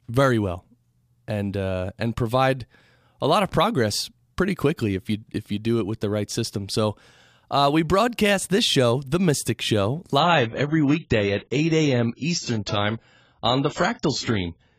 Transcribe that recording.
very well, and uh, and provide a lot of progress pretty quickly if you if you do it with the right system. So uh, we broadcast this show, The Mystic Show, live every weekday at 8 a.m. Eastern Time on the Fractal Stream.